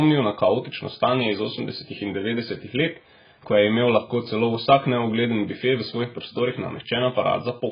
na kaotično stanje iz osemdesetih in devetdesetih let, ko je imel lahko celo vsak neugleden bife v svojih prostorih nameščen aparat za